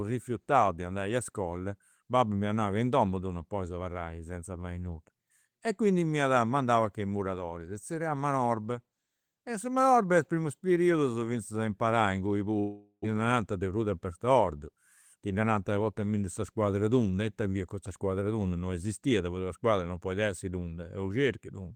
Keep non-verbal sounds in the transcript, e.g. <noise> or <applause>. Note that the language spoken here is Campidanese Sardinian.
rifiutau de andai a iscola, babbu m'iat nau ca, in domu tui non podis abarrai senza fai nudda. E quindi m'iat mandau a che muradoris, si <unintelligible> manorba e su <unintelligible> is primus periudus finzas a imparai inguni puru, narant de prus de bertoldo, ti narant, potamindi sa squadra tunda e ita fiat custa squadra tunda, non esistiat poita una squadra non podit essi tunda est u' cerchiu tundu,